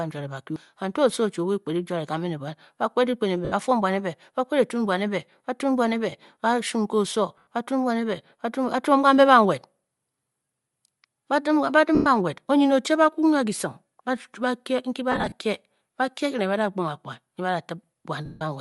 bato, A o-kye bato. nyi o-yip e, o-fyn ne nyi ke kyise emen. ke oshe emen, ba-kpet dyikpen ke kaywo nke ehe ene nke ba-kpet dyikpen ene ke badakpet dyipen ede eninga nyi osowo mu o-rgu ng kanbe bakyn ba-kpet dyi-kpen ebe. ba-kpet efwon bwan ebe. ba-kpet etun, ba twom kambe ke bannet onyi ne otyep ba-kpet enwa ne nky